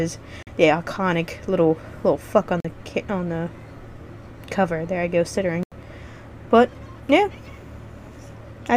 is. The iconic little little fuck on the on the cover. There I go, sittering. But yeah. I